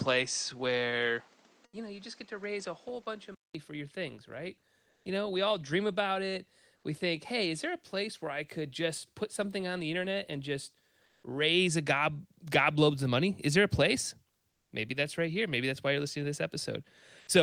place where, you know, you just get to raise a whole bunch of money for your things, right? You know, we all dream about it. We think, hey, is there a place where I could just put something on the internet and just raise a gob gobloads of money? Is there a place? Maybe that's right here. Maybe that's why you're listening to this episode. So